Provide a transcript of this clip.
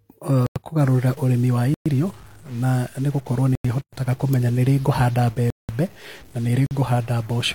kũgarũrĩra ũrĩmi wa irio na nĩ gũkorwo nĩhotaga kũmenya nĩ rĩ ngũhanda mbembe na nĩ rĩ ngũhanda mboco. Hĩndĩ ĩrĩa